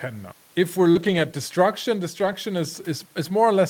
ten now. If we're looking at destruction, destruction is is is more or less